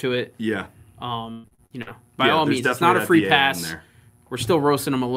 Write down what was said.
to it. Yeah. Um, you know, by yeah, all means, it's not a free pass. We're still roasting them a